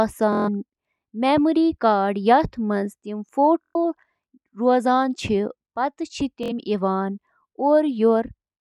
کیمراہس منز گزران۔ لینس چھِ گاشَس ذخیرٕ کرنہٕ آمٕژ فلمہِ